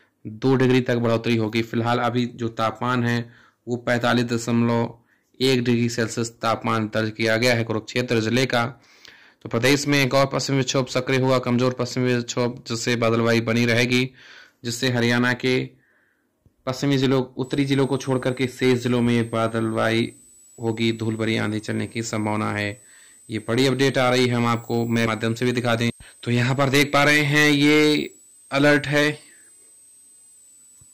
दो डिग्री तक बढ़ोतरी होगी फ़िलहाल अभी जो तापमान है वो पैंतालीस दशमलव एक डिग्री सेल्सियस तापमान दर्ज किया गया है कुरुक्षेत्र ज़िले का तो प्रदेश में एक और पश्चिमी विक्षोभ सक्रिय होगा कमज़ोर पश्चिमी विक्षोभ जिससे बादलवाई बनी रहेगी जिससे हरियाणा के पश्चिमी ज़िलों उत्तरी ज़िलों को छोड़कर के शेष ज़िलों में बादलवाई होगी धूल भरी आंधी चलने की संभावना है ये बड़ी अपडेट आ रही है हम आपको मैप माध्यम से भी दिखा दें तो यहाँ पर देख पा रहे हैं ये अलर्ट है